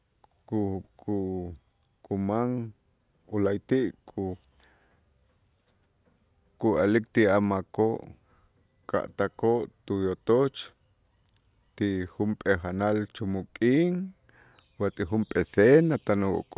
ku- ku- kuman u la'ati' ku- ku'a'lik ti a' makoo' ka' takoo' tuyotoch ti junp'ee janal chumuk k'in wa ti junp'ee cena, tan okol